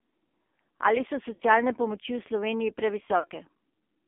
Ali so socialne pomoči v Sloveniji previsoke?